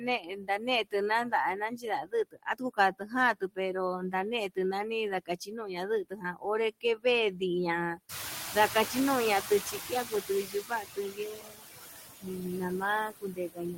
ndane ndandana chida ndutuu atuu, jatuu jatuu pero ndaneto ndani ndakachi no yandutujan onré kevedii ña ndakachiñuna tuchí, yakutu nduvatu ye'é nama kundegaña